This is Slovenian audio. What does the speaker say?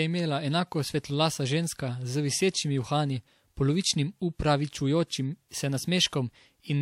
imela enako svetlolasa ženska z visečimi uhani, polovičnim opravičujočim se nasmeškom in